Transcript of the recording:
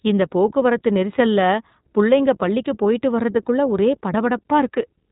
இந்த போக்குவரத்து நெரிசல்ல புள்ளைங்க பள்ளிக்கு போயிட்டு வர்றதுக்குள்ள ஒரே படபடப்பா இருக்கு